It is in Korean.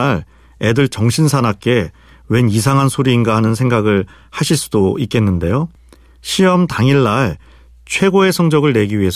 애들 정신 사납게 웬 이상한 소리인가 하는 생각을 하실 수도 있겠는데요. 시험 당일날 최고의 성적을 내기